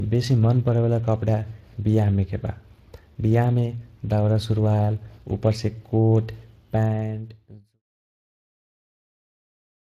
बेसी मन बरेवल कपडा बियाह मेके बा। बियाहमे दाउरा सुर्वाल उपरसे कोट, पैन्ट, जूता, चस्मा